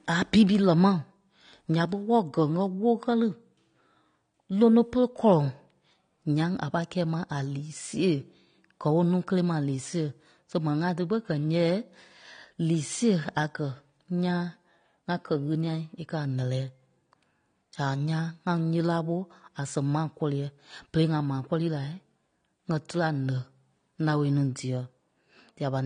A B ɓ lɛ̀ ḿa, ǹya ɓé wɔlɔ gɛ̀ ŋ́gɛ wóo lóno pere kɔ̀lɔŋ. Ǹyaŋ a pâi kɛ̂i ma a lii sêe, gɛ ɓo núu kélee ma a lii sêe. So m̀ɛni ŋai tí ɓé gɛ̀ nyɛɛ lii sêe a gɛ̀ ńyãa ŋá kɛ ɣéniɛi é kɛ́ a nɛ́lɛɛ. Ǹya ɓa ńyãa ŋá ńyee lá ɓó a sɛŋ maa kɔ́riɛɛ, berei ŋa maa kɔ́rii lai ŋ́gɛ tela nɛ naoi ní dîai. Ǹya ɓa